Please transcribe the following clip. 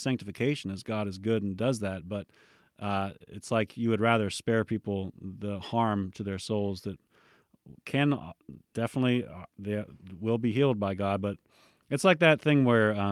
sanctification as God is good and does that. But uh, it's like you would rather spare people the harm to their souls that can uh, definitely uh, they will be healed by God, but it's like that thing where